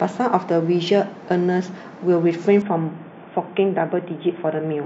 but some of the visual earners will refrain from forking double digits for the meal